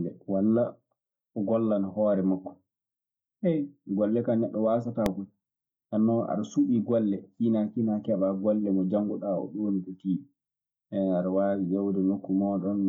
walla o gollana hoore makko. Golle kaa neɗɗo waasataa koy, nenno aɗa suɓii golle mbiyaa sinaa keɓaa golle mo njannguɗaa oo ɗum woni ko tiiɗii. aɗa waawi ƴewde nokku mooɗom,